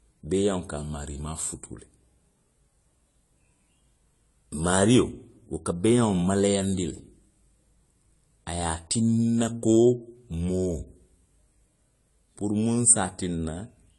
Beeyaŋo ka a maariimaa futuu le. Maario, wo ka beeyaŋo malayaandi le, a ye a tinna ko, moo, puru muŋ se a tinna